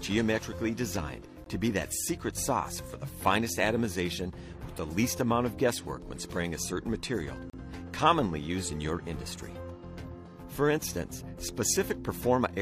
geometrically designed to be that secret sauce for the finest atomization with the least amount of guesswork when spraying a certain material commonly used in your industry. For instance, specific PerformAA